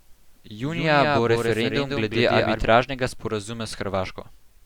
Junija bo referendum glede arbitražnega sporazuma s Hrvaško.